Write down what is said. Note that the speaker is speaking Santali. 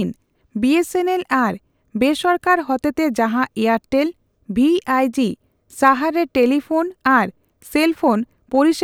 ᱵᱤᱹᱮᱥᱹᱮᱱ ᱮᱞ ᱟᱨ ᱵᱮᱥᱚᱨᱠᱟᱨ ᱦᱚᱛᱮᱛᱮ ᱡᱟᱦᱟᱸ ᱮᱭᱟᱨᱴᱮᱞ, ᱵᱷᱤᱹᱟᱭ ᱡᱤ ᱥᱟᱦᱟᱨ ᱨᱮ ᱴᱮᱯᱤᱯᱷᱳᱱ ᱟᱨ ᱥᱮᱞ ᱯᱷᱳᱱ ᱯᱚᱥᱮᱵᱟ